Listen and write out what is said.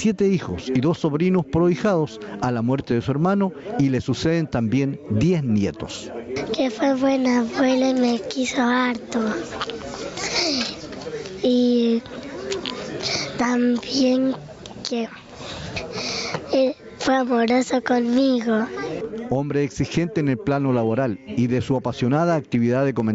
siete hijos y dos sobrinos prohijados a la muerte de su hermano y le suceden también diez nietos. Que fue buena abuela y me quiso harto. Y también que eh, fue amoroso conmigo Hombre exigente en el plano laboral y de su apasionada actividad de